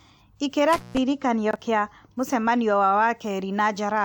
ĩkĩra kĩririkania kĩa mũcemanio wa wakerĩ na njaramba